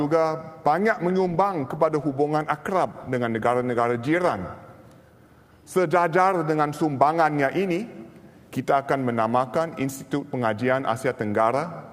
juga banyak menyumbang kepada hubungan akrab dengan negara-negara jiran. Sejajar dengan sumbangannya ini, kita akan menamakan Institut Pengajian Asia Tenggara